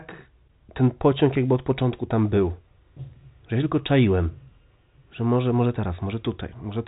ten pociąg jakby od początku tam był. Że ja tylko czaiłem, że może, może teraz, może tutaj, może